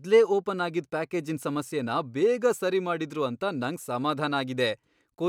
ಮೊದ್ಲೇ ಓಪನ್ ಆಗಿದ್ ಪ್ಯಾಕೇಜಿನ್ ಸಮಸ್ಯೆನ ಬೇಗನೆ ಸರಿ ಮಾಡಿದ್ರು ಅಂತ ನಂಗ್ ಸಮಾಧಾನ ಆಗಿದೆ.